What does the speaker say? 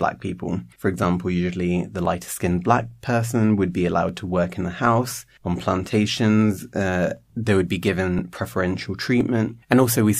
black people. For example, usually the lighter skinned black person would be allowed to work in the house, on plantations, uh, they would be given preferential treatment. And also, we